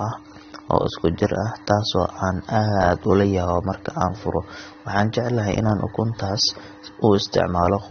ah oo isku jir ah taasoo aan aad ula yaabo marka aan furo. Waxaan jecelahay inaan ukuntaas u isticmaalo